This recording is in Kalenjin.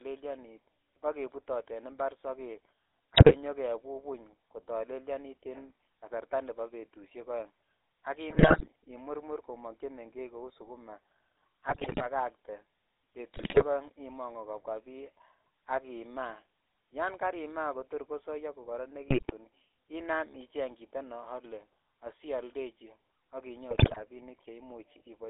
kakotollyonit ibagebutot en impar sogek ak iyokebubuny kotolelyonolitun kasarta nebo betushek mut ak inam imurmur komok chemengech kou sukuma ak ibagatee betushek oeng I.ongu kobemwa bii ak imaa yankarima kotor kosoyoo kokorionitun inam icheng chito ne ole asioldechib ak inyoru rabinik nebo